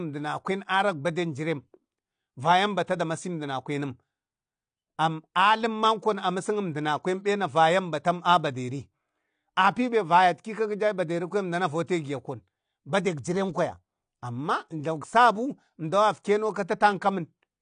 əndənakwen arek baden jirem. Vayan bata damasi amdamakwenəm, alən manko aməsi əndəmakwen. Bena vayan batam a baderi. Apibe vayatki gəja baderi kwaya əmdan avotegi akon, badek jiren kwaya, amma jlawuk sabu, əmdou gafeno kata tankamən,